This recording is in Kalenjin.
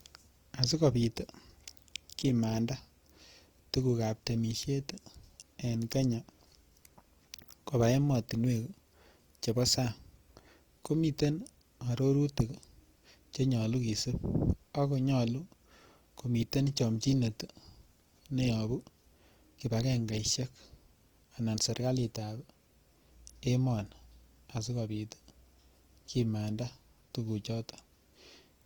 Asikobit kimanda tukuk ap temisiet en Kenya koba emotunwek chebo sang komiten arorutik chenyolu kesip akonyolu komiten chomchinet neyoku kibakengeishek anan serikalit ap emoni asikobit kimanda tukuchoto